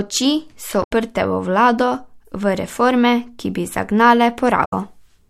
Oči so uprte v vlado, v reforme, ki bi zagnale porabo.